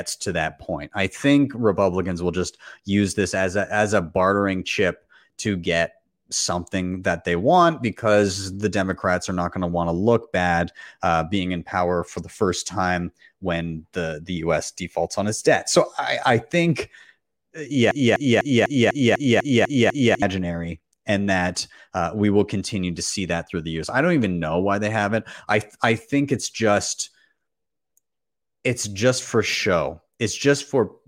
to that point. I think Republicans will just use this as a, as a bartering chip to get something that they want because the Democrats are not going to want to look bad uh, being in power for the first time when the the U.S. defaults on its debt. So I, I think, yeah, imaginary and that uh, we will continue to see that through the years. I don't even know why they haven't. I I think it's just it's just for show. It's just for